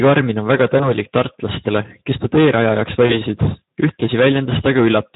Karmin on väga tänulik tartlastele, kes ta teerajajaks valisid, ühtlasi väljendas ta ka